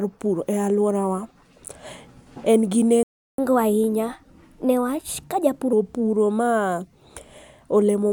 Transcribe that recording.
puro e aluora wa en gi nengo ainya niwach ka japur opuro ma olemo